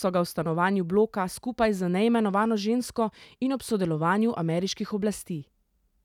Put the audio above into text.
so ga v stanovanju bloka skupaj z neimenovano žensko in ob sodelovanju ameriških oblasti.